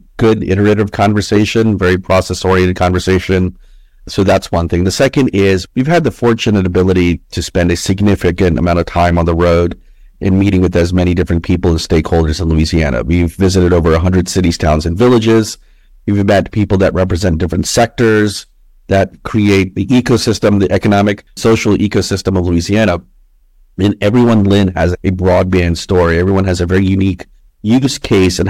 good iterative conversation, very process oriented conversation. So that's one thing. The second is we've had the fortunate ability to spend a significant amount of time on the road and meeting with as many different people and stakeholders in Louisiana. We've visited over 100 cities, towns, and villages. We've met people that represent different sectors that create the ecosystem, the economic, social ecosystem of Louisiana. And everyone, Lynn, has a broadband story. Everyone has a very unique use case and